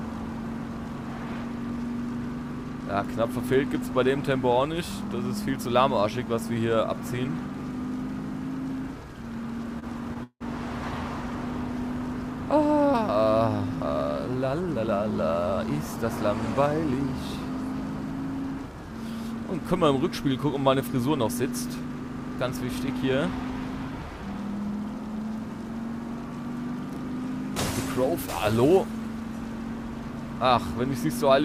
Ja, knapp verfehlt gibt es bei dem Tempo auch nicht. Das ist viel zu lahmarschig, was wir hier abziehen. Ah, ah, la la la la, ist das langweilig. Und können wir im Rückspiegel gucken, ob meine Frisur noch sitzt. Ganz wichtig hier. The Grove, hallo? Ach, wenn ich sie so eilig